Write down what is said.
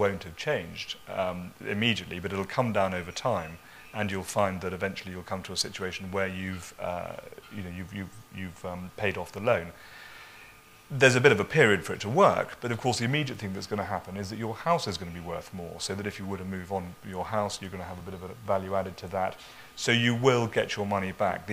won't have changed um, immediately, but it'll come down over time. and you'll find that eventually you'll come to a situation where you've, uh, you know, you've, you've, you've um, paid off the loan. There's a bit of a period for it to work, but of course the immediate thing that's going to happen is that your house is going to be worth more, so that if you were to move on your house, you're going to have a bit of a value added to that. So you will get your money back.